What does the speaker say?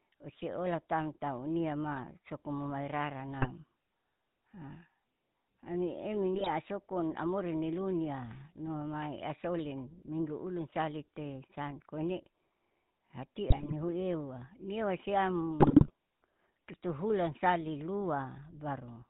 osiolatam tau niama skomumairaranam ami eminiasokun amori nilunia nomai hasaulin minggu ulun salite sian koine hatia niuheua nihewa siam tutu hulan sali lua baru